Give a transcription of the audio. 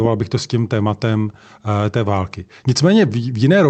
bych to s tím tématem eh, té války. Nicméně v, jiné